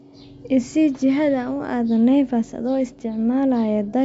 I sii jihada aan u aado naives addoo isticmaalaya